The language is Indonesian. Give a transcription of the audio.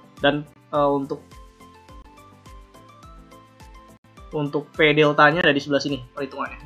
dan uh, untuk untuk P deltanya ada di sebelah sini perhitungannya